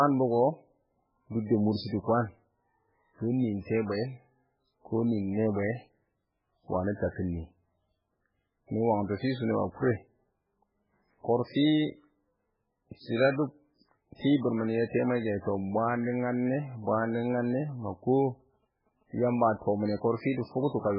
bʊ kɔ, dʊbdɛ mʊr shɪ dɪ kwaan, dɔn nɪɪn tɛɛbwɛ dɪ nɪɪn nɛɛbwɛ wangɪn tabkɪn nɪ. Nɪ wangtɔ fɪshʊ nɛ a kʊrɛ. Kɔrfɪ shɪdɔ a dʊm tibir mɪn yɛ tɛɛmwɛ kɛ, bwaan dɪ ngannɛ dɪ nganne ma kɔ Yamba a tʊng mɪnɛ kɔrfi ka